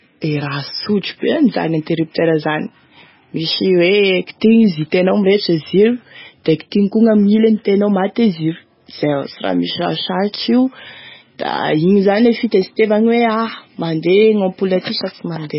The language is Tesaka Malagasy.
E raha sotry be an'zany interupteur zany, misy hoe kitihigny izy itenao mirehitry e ziro da kitihigny koa gn'ame ilany da itenao maty e ziro zay avao sy raha misy raha sarotry io da igny zany e fi-testeva-gny hoe ah mandeha gn'ampoule ty sa sy mandeha.